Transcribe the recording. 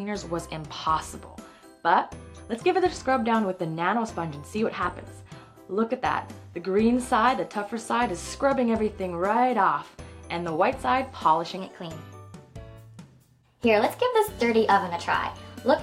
cleaners was impossible. But let's give it a scrub down with the nano sponge and see what happens. Look at that. The green side, the tougher side, is scrubbing everything right off and the white side polishing it clean. Here, let's give this dirty oven a try. Look